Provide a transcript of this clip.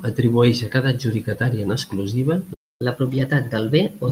atribueix a cada adjudicatari en exclusiva la propietat del bé o del